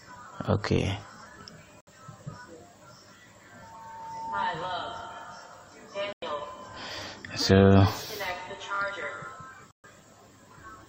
okay so